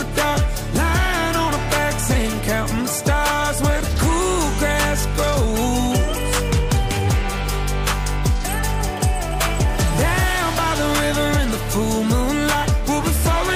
dark.